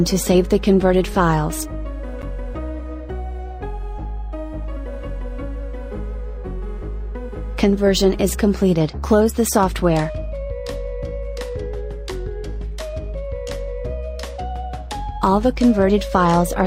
to save the converted files. conversion is completed, close the software. All the converted files are